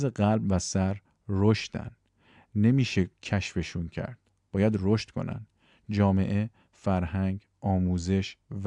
قلب و سر رشدن نمیشه کشفشون کرد باید رشد کنن جامعه فرهنگ آموزش